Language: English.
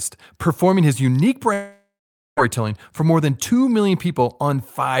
performing his unique brand storytelling for more than 2 million people on five